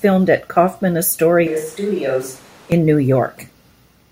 filmed at Kaufman Astoria Studios in New York.